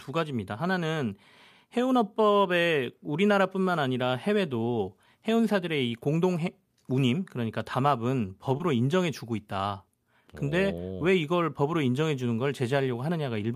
두 가지입니다. 하나는 해운업법에 우리나라뿐만 아니라 해외도 해운사들의 이 공동 운임 그러니까 담합은 법으로 인정해 주고 있다. 근데 오. 왜 이걸 법으로 인정해 주는 걸 제재하려고 하느냐가